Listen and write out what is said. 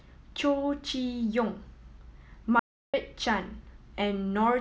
Chow Chee Yong Margaret Chan and